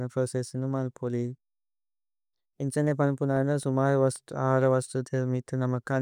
പ്രോസേ। സുന മന്പോലി അന്ക്സേനേ പന്പുനുന്ദന്ദ സുമര വസ്തു। ആര വസ്തു തമിതില നമക്